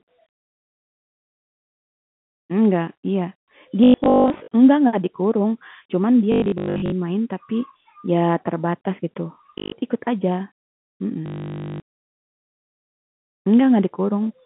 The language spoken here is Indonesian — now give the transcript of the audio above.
Enggak, iya. Dia polos, enggak enggak dikurung, cuman dia dibolehin main tapi ya terbatas gitu. Ikut-ikut aja. Mm-mm. Enggak, enggak dikurung.